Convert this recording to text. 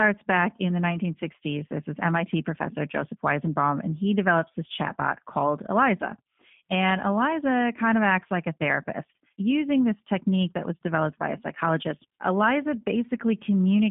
starts back in the 1960s. There's this MIT professor, Joseph Weizenbaum, and he develops this chatbot called Eliza. And Eliza kind of acts like a therapist. Using this technique that was developed by a psychologist, Eliza basically